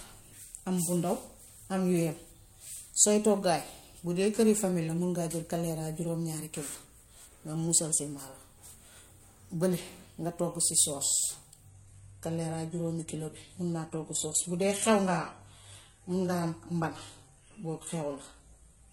am bu ndaw, am yu yem. Sooy togg hañ, bu dee këri fami la, mun ngaa jël kaleeraa juróom-ñaari kilo nga muusal si maalo, bële nga toggu si soos. Kaleeraa juróomi kilo bi mun naa togg soos bu dee xew nga ham, mun ngaa hàbb mbana. Boobu xel la,